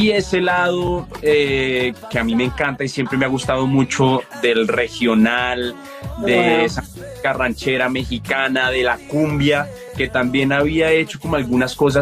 y ese lado eh, que a mí me encanta y siempre me ha gustado mucho del regional, de esa ranchera mexicana, de la cumbia, que también había hecho como algunas cosas